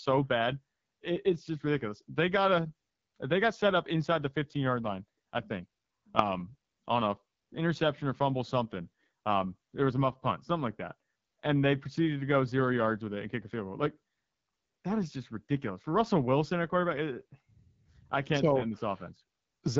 so bad, it, it's just ridiculous. They got a, they got set up inside the 15 yard line, I think, um, on a interception or fumble something. Um, there was a muff punt, something like that, and they proceeded to go zero yards with it and kick a field goal. Like that is just ridiculous for Russell Wilson at quarterback. It, I can't so, stand this offense.